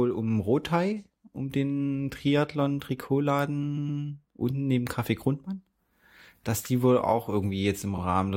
wohl um Rothai, um den Triathlon Trikotladen unten neben Café Grundmann, dass die wohl auch irgendwie jetzt im Rahmen der